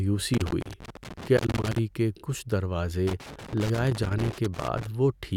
مایوسی ہوئی کہ الماری کے کچھ دروازے لگائے جانے کے بعد وہ